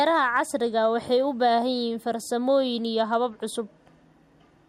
Beeraha casriga ahi waxay u baahan yihiin farsamooyin iyo habab cusub.